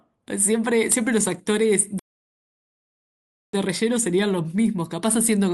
siempre, siempre los actores de relleno serían los mismos, capaz haciendo